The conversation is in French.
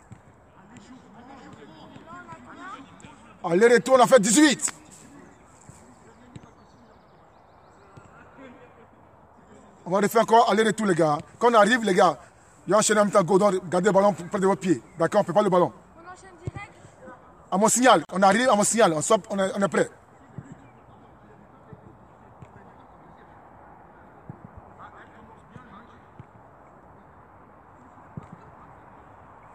Allez, retour on a fait 18. On va refaire encore aller-retour, les gars. Quand on arrive, les gars, il y a un gardez le ballon près de vos pieds. D'accord, on ne peut pas le ballon à mon signal, on arrive à mon signal, on, est, prêt.